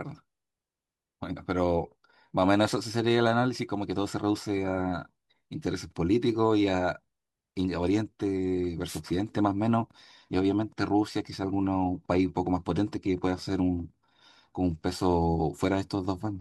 verdad. Bueno, pero más o menos eso sí sería el análisis, como que todo se reduce a intereses políticos y a y a Oriente versus Occidente, más o menos. Y obviamente Rusia, quizá algún país un poco más potente que pueda hacer un, con un peso fuera de estos dos bandos.